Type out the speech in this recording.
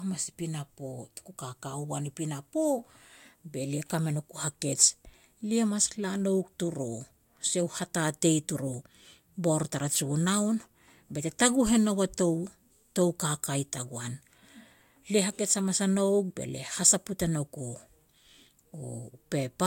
hamas i pinapo. Tuku kaka u an i pinapo, be lia ka me nouk u hakej, lia mas la nouk turu sia u hatatei turu bor tara Junoun, be te taguh e nou a tou-tou kaka i tagoan. Lia hakej hamas a nouk, be lia hasaput e nouk u-u pepa